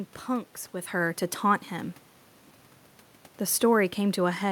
punks with her to taunt him. The story came to a head